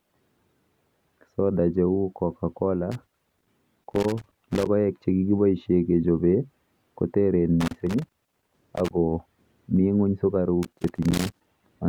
Soda cheu Cocacola ko logoek chekikiboishe kechope koteren mising ako mi ng'uny sukaruk chetinye